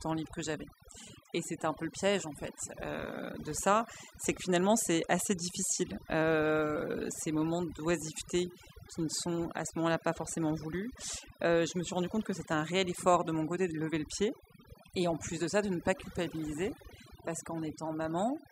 temps libre que j'avais. Et c'est un peu le piège, en fait, euh, de ça. C'est que finalement, c'est assez difficile, euh, ces moments d'oisiveté qui ne sont à ce moment-là pas forcément voulus. je me suis rendu compte que c'était un réel effort de mon côté de lever le pied. Et en plus de ça, de ne pas culpabiliser, parce qu'en étant maman,